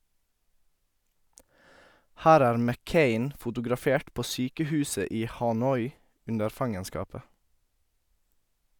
Her er McCain fotografert på sykehuset i Hanoi under fangenskapet.